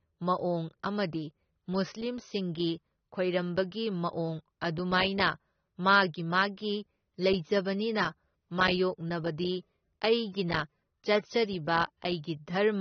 ꯃꯑꯣꯡ ꯑꯃꯗꯤ ꯃꯨꯁꯂꯤꯝꯁꯤꯡꯒꯤ ꯈꯣꯏꯔꯝꯕꯒꯤ ꯃꯑꯣꯡ ꯑꯗꯨꯃꯥꯏꯅ ꯃꯥꯒꯤ ꯃꯥꯒꯤ ꯂꯩꯖꯕꯅꯤꯅ ꯃꯥꯢꯌꯣꯛꯅꯕꯗꯤ ꯑꯩꯒꯤꯅ ꯆꯠꯆꯔꯤꯕ ꯑꯩꯒꯤ ꯙꯔꯃ